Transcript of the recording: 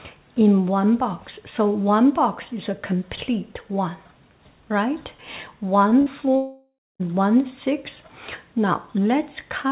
in one box. So one box is a complete one, right? One fourth and one sixth. Now let's cut